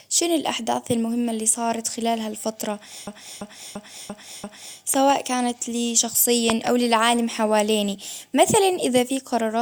شنو الأحداث المهمة اللي صارت خلال هالفترة، سواء كانت لي شخصيا أو للعالم حواليني، مثلا إذا في قرارات